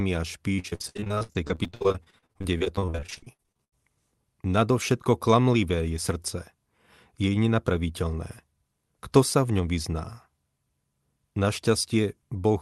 Jeremiáš píše v 17. kapitole v 9. verši. Nadovšetko klamlivé je srdce. Je nenapraviteľné. Kto sa v ňom vyzná? Našťastie, Boh